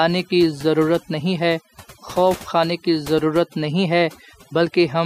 کی ضرورت نہیں ہے خوف کھانے کی ضرورت نہیں ہے بلکہ